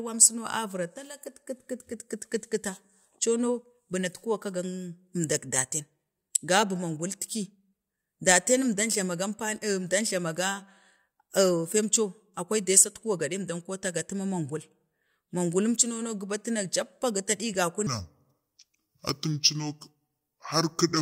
kalwa su no a viva talda kit kit, kit kite, əmco no bunak ka gang əmdak dateen, gabu mangulutki dateen əmdan glamagan fani əmdan əlama ga feen coo akwai, desatkwa gaɗi əmɗan ko ta gatu maa mangul, mangulum cuno no gu batu, na jappa gi tachi ga kuna atum cuno, har kəɗan